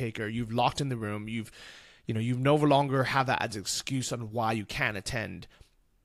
taker. You've locked in the room. You've, you know, you no longer have that as an excuse on why you can't attend.